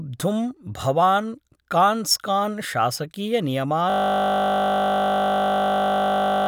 आरब्धुं भवान् काँस्कान् शासकीयनियमान्